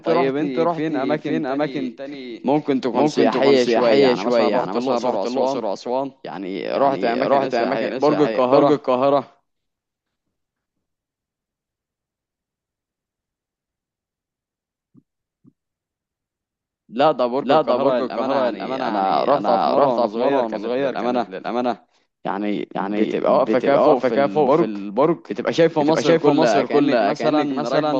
طيب انت رحتي فين اماكن تاني ممكن تكون سياحيه شويه يعني مثلا رحت الاقصر واسوان يعني رحت اماكن إيه سياحيه برج القاهره لا ده برج القاهرة للأمانة يعني أنا رحتها في مرة وأنا صغير كانت للأمانة يعني بتبقى واقفة كده فوق في البرج بتبقى شايفة مصر كلها كأنك مثلا